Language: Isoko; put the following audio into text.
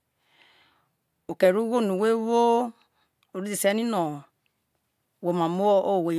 okere owho no whe wo odhese no whe who oma